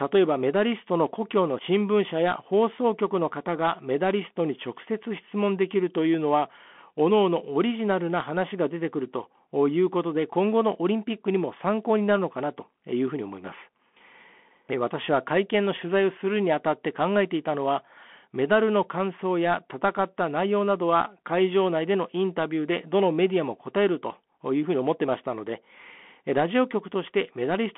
例えばメダリストの故郷の新聞社や放送局の方がメダリストに直接質問できるというのは、各々オリジナルな話が出てくるということで、今後のオリンピックにも参考になるのかなというふうに思います。私は会見の取材をするにあたって考えていたのは、メダルの感想や戦った内容などは会場内でのインタビューでどのメディアも答えるというふうに思ってましたので、ラジオ局としてメダリス